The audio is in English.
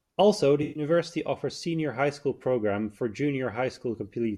Also, the university offers Senior High School program for Junior High School